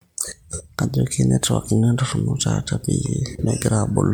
kajo kee network ino entoron taata peyie megira abolo